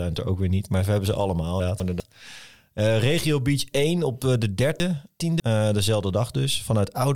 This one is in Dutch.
zijn het er ook weer niet. Maar we hebben ze allemaal, inderdaad. Eh, Regio Beach 1 op eh, de 13e. dezelfde dag dus, vanuit